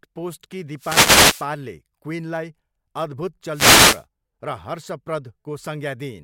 फर्स्टपोस्टकी दीपाञ्जना पालले क्विनलाई 'अद्भुत चलचित्र' र 'हर्षप्रद'को संज्ञा दिइन्।